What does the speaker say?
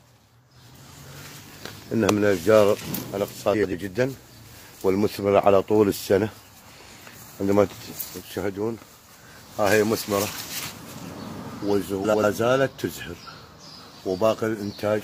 إنها من الأشجار الاقتصادية جدا والمثمرة على طول السنة عندما تشاهدون ها هي مثمرة ولا زالت تزهر وباقي الإنتاج